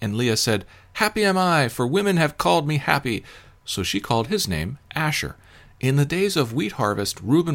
and Leah said, Happy am I, for women have called me happy. So she called his name Asher. In the days of wheat harvest, Reuben